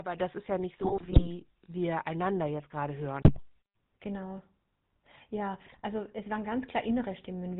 Aber das ist ja nicht so, wie wir einander jetzt gerade hören. Genau. Ja, also es waren ganz klar innere Stimmen.